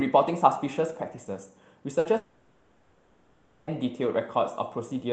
reporting suspicious practices researchers and detailed records of procedures